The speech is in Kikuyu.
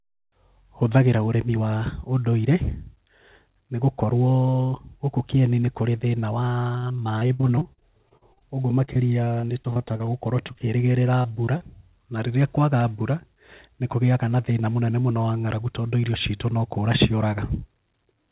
Hũthagĩra ũrĩmi wa ũndũire nĩgũkorwo gũkũ Kieni nĩ kũrĩ thĩna wa maĩ mũno ũguo makĩria nĩ tũhotaga gũkorwo tũkĩrĩgĩrĩa mbura na rĩrĩa kwaga mbura nĩ kũgĩaga na thĩna mũnene mũno wa ng'aragu tondũ irio ciitũ no kũũra ciũraga.